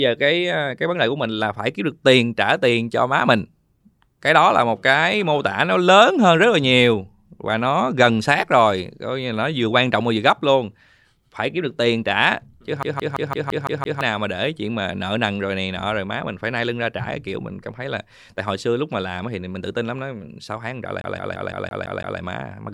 giờ cái ờ, cái vấn đề của mình là phải kiếm được tiền trả tiền cho má mình cái đó là một cái mô tả nó lớn hơn rất là nhiều và nó gần sát rồi coi như nó vừa quan trọng mà vừa gấp luôn phải kiếm được tiền trả chứ không nào mà để chuyện mà nợ nần rồi này nọ rồi má mình phải nay lưng ra trả kiểu mình cảm thấy là tại hồi xưa lúc mà làm thì mình tự tin lắm nói sau tháng trả lại má má